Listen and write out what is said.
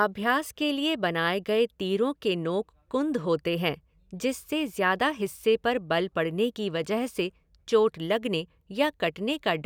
अभ्यास के लिए बनाए गए तीरों के नोक कुंद होते हैं जिससे ज़्यादा हिस्से पर बल पड़ने की वजह से चोट लगने या कटने का